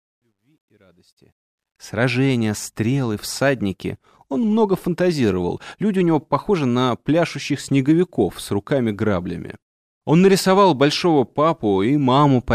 любви и радости. Сражения, стрелы, всадники. Он много фантазировал. Люди у него похожи на пляшущих снеговиков с руками-граблями. Он нарисовал большого папу и маму